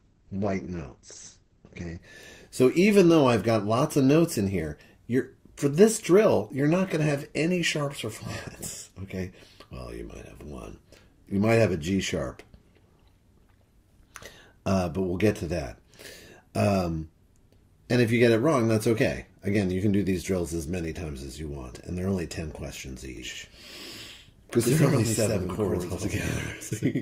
white notes. Okay. So even though I've got lots of notes in here, you're for this drill, you're not going to have any sharps or flats. Okay. Well, you might have one. You might have a G sharp. Uh, but we'll get to that. Um, and if you get it wrong, that's okay. Again, you can do these drills as many times as you want, and they're only 10 questions each. Because there are only seven chords altogether, so you're